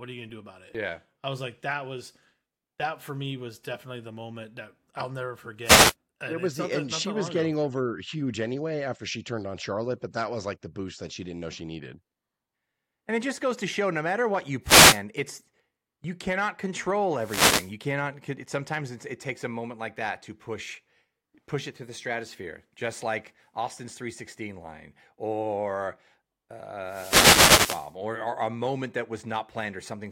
What are you gonna do about it?" Yeah. I was like, that was that for me was definitely the moment that I'll never forget. And it was the, nothing, and she was getting ago. over huge anyway after she turned on Charlotte, but that was like the boost that she didn't know she needed. And it just goes to show no matter what you plan, it's you cannot control everything. You cannot it, sometimes it, it takes a moment like that to push push it to the stratosphere, just like Austin's 316 line or uh, a pipe bomb or, or, a moment that was not planned or something